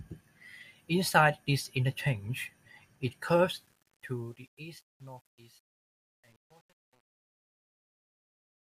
Inside this interchange, it curves to the east-northeast and crosses over Mud Creek.